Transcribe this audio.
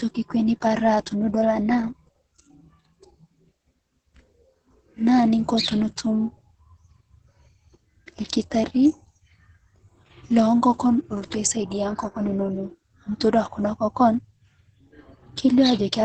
ntokii ekwee nipaaraa tinidol ena naa niinko tinituum lkitaari lo nkokoon olotuu aisaidia nkokoon enono. Etodua kuna nkokoon etodua ajo keileo ajo